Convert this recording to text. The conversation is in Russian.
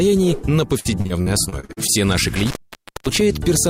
состоянии на повседневной основе. Все наши получают